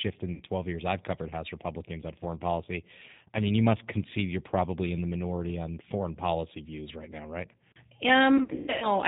shift in 12 years I've covered House Republicans on foreign policy. I mean, you must concede you're probably in the minority on foreign policy views right now, right? Um, no, I,